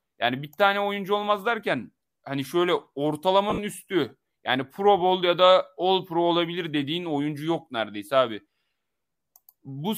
Yani bir tane oyuncu olmaz derken hani şöyle ortalamanın üstü yani Pro Bowl ya da All Pro olabilir dediğin oyuncu yok neredeyse abi. Bu